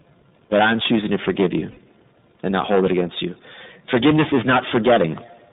but I'm choosing to forgive you and not hold it against you. Forgiveness is not forgetting.